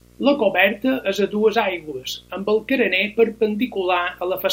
La coberta és a dues aigües amb el carener perpendicular a la